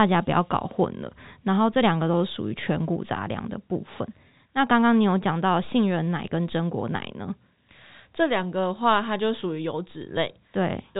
家不要搞混了。然后这两个都是属于全谷杂粮的部分。那刚刚你有讲到杏仁奶跟榛果奶呢？这两个的话，它就属于油脂类，对